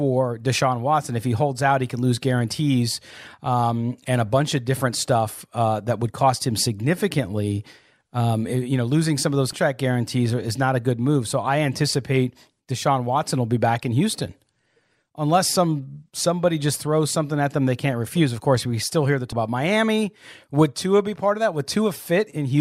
for Deshaun Watson. If he holds out, he can lose guarantees um, and a bunch of different stuff uh, that would cost him significantly. Um, it, you know, losing some of those contract guarantees are, is not a good move. So I anticipate Deshaun Watson will be back in Houston unless some somebody just throws something at them they can't refuse. Of course, we still hear the talk about Miami. Would Tua be part of that? Would Tua fit in